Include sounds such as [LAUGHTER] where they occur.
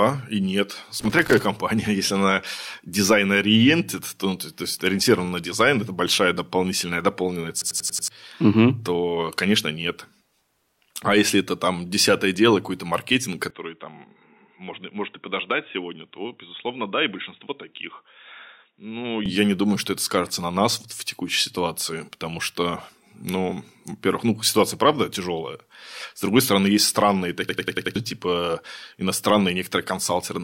да и нет. Смотря какая компания. [LAUGHS] Если она дизайн-ориентед, то, ну, то, то есть ориентирована на дизайн, это большая дополнительная дополненная угу. то, конечно, нет. А если это там десятое дело, какой-то маркетинг, который там можно, может и подождать сегодня, то, безусловно, да, и большинство таких. Ну, я не думаю, что это скажется на нас вот в текущей ситуации, потому что ну, во-первых, ну, ситуация, правда, тяжелая. С другой стороны, есть странные такие типа иностранные некоторые консалтеры,